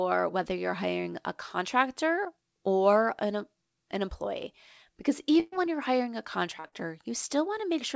for whether you're hiring a contractor or an, an employee. Because even when you're hiring a contractor, you still want to make sure